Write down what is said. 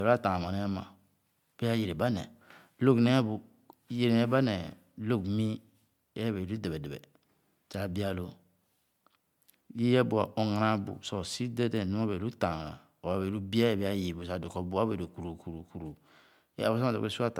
a’taan mani ama. bèè yere ba neh log nee abu, yere nee ba neh log mu è a’wee lu dɛbẹ dɛbɛ sah qbia loo. Yu a’bu a-ɔngana a’bu sah o’si dɛdɛɛn nu a’ wee lu taaghan or a’wee lu bi’e ebēē ayii bu sah doo kɔ bu’ā abēē dõõ kurhu kuruu kuruu e aba sor o’ dab ghe sua